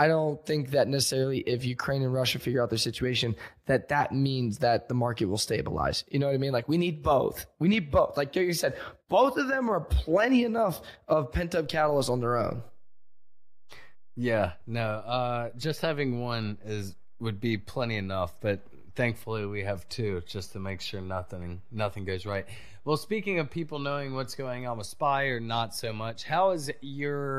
I don't think that necessarily if Ukraine and Russia figure out their situation, that that means that the market will stabilize. You know what I mean? Like we need both. We need both. Like you said, both of them are plenty enough of pent up catalysts on their own. Yeah, no. Uh, just having one is would be plenty enough, but thankfully we have two just to make sure nothing nothing goes right. Well, speaking of people knowing what's going on with Spy or not so much, how is your